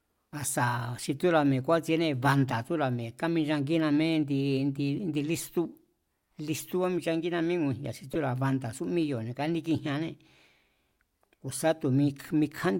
asa̱ xi tsúra̱ mi̱e̱ kúátsiené banda̱ tsúra̱ mi̱e̱ káminchangí míé indi, indi lístú, listú áminchangína míée̱ ngujña̱ xi tsúra̱ banda̱ sú mi kione̱, nga káníkijieanné, ku̱ sá tu̱ mi kjándie